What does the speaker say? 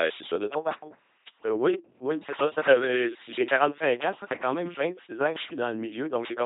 c'est de ton parcours? Euh, oui, oui, c'est ça. Ça fait, j'ai 45 ans, ça fait quand même 26 ans que je suis dans le milieu. Donc, j'ai